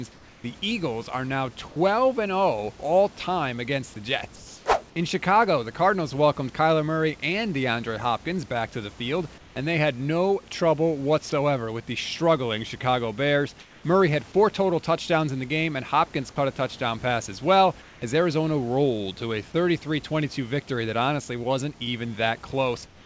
The Eagles are now 12 and 0 all time against the Jets. In Chicago, the Cardinals welcomed Kyler Murray and DeAndre Hopkins back to the field, and they had no trouble whatsoever with the struggling Chicago Bears. Murray had four total touchdowns in the game, and Hopkins caught a touchdown pass as well as Arizona rolled to a 33 22 victory that honestly wasn't even that close.